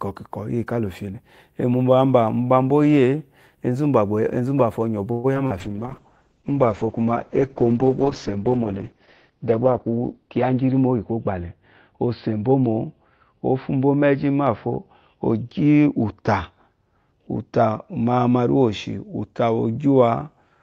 kìkɔ̀, íyì ká la ò fyè le. Èmù mbàa mbà, umba mbó yí ě, enzumbàfo ɔ nyɔ̀ o bóo yá màfyì mbá. Umbàfo kwuma, éko mbó gbá ó sè mbómò le, dɛɛ gbá a kwu kyiya íŋgyì írímò íŋgyì kwɔ́gbà le. Ó sè mbò mǒ, ǒ fu mbó mɛ́zhí, mâfo, ò gyí ùtà, ùtà mamari, úwòshì, ùtà wù o gyí wu ǎ,